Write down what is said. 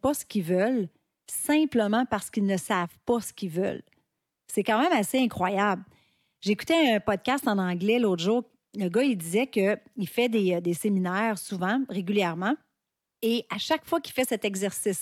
pas ce qu'ils veulent simplement parce qu'ils ne savent pas ce qu'ils veulent. C'est quand même assez incroyable. J'écoutais un podcast en anglais l'autre jour. Le gars, il disait qu'il fait euh, des séminaires souvent, régulièrement. Et à chaque fois qu'il fait cet exercice-là,